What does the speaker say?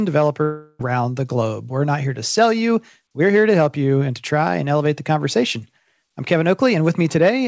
and developers around the globe. We're not here to sell you, we're here to help you and to try and elevate the conversation. I'm Kevin Oakley, and with me today,